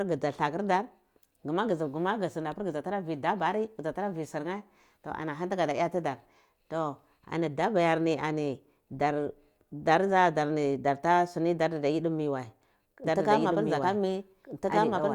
gu dza lakir dar guma gi nda pir gudzu tara vi dabari gudza tara vi surne ahani tiga daga tida to daba yarni ani dardar dza ani darda da yide mi wai ntikampapir dzaka mi adi da wai